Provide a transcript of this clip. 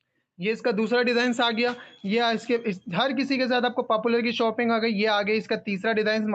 ये इसका दूसरा डिज़ाइन आ गया ये इसके इस, हर किसी के साथ आपको पॉपुलर की शॉपिंग आ गई ये आ गई इसका तीसरा डिज़ाइन